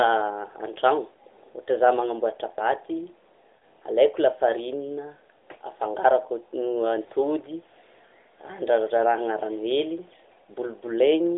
an-trano ohatra za manamboatra paty alaiko la farine, afangaroko atody, raradrarahana rano hely bolobolaigny,